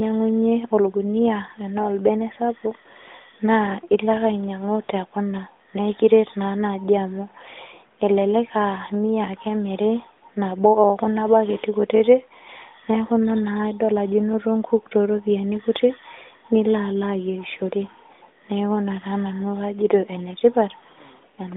nnyingunye orkuni enaa orbene sapuk naa elo ake ainyianugu tee Kuna naa ekiret amu elelek AA mia ake emiri nabo Kuna baketi kutiti neeku edol naa Ajo enoto nkuk too ropiani kutik nilo alo ayierishore neeku ena peyie ajoito enetipat ena